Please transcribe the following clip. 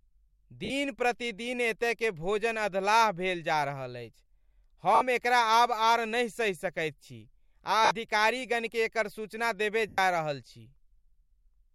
दिन प्रतिदिन एतयकेँ भोजन अधलाह भेल जा रहल अछि। हम एकरा आब आर नहि सहि सकैत छी आ अधिकारीगणकेँ एकर सूचना देबय जा रहल छी।